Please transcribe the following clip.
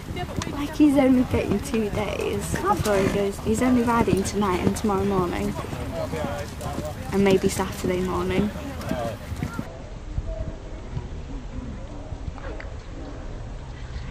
like he's only getting two days before he goes. He's only riding tonight and tomorrow morning, and maybe Saturday morning. He's